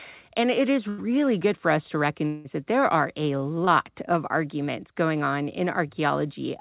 And it is really good for us to recognize that there are a lot of arguments going on in archaeology